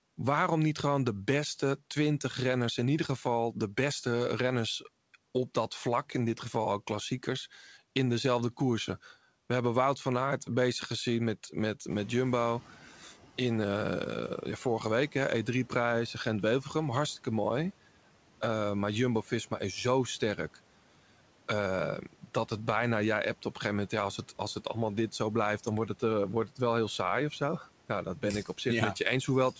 Waarom niet gewoon de beste 20 renners, in ieder geval de beste renners op dat vlak, in dit geval ook klassiekers, in dezelfde koersen? We hebben Wout van Aert bezig gezien met, met, met Jumbo in eh, ja, vorige week. E3-prijs, Gent Wevelgem, hartstikke mooi. Eh, maar Jumbo-Visma is zo sterk uh, dat het bijna, jij hebt op een gegeven moment, ja, als het, als het allemaal dit zo blijft, dan wordt het, eh, wordt het wel heel saai of zo. Nou, dat ben ik op zich ja. met je eens. Hoewel het